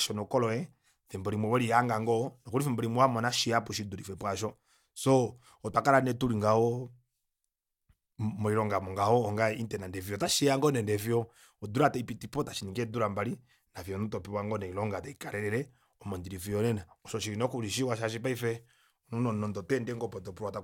eshoneko loye efimbo limwe welihanga ngoo nokuli fimbo limwe wamona shihapu shidulife pwaasho soo otwakala nee tuli ngaho moilonga aamo ngaho onga intern ndee fiyo otashiya ngoo nee ndee fiyo odula taipitipo tashiningi eedula mbali nafiyo omunhu topewa ngoo nee oilonga taikalele omo ndili fiyo onena osho shili ngoo neeshiwa shaashi paife omunhu nande oto ende topulwa